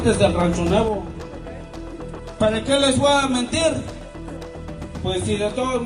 antes del Rancho Nuevo. ¿Para qué les voy a mentir? Pues si de todos